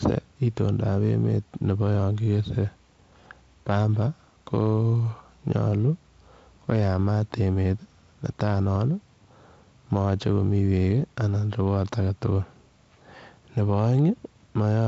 itondoab emet nebo yon kikesei pamba konyolu koyamat emet mayochei komi beek anan rewot agetugul nebo oeng'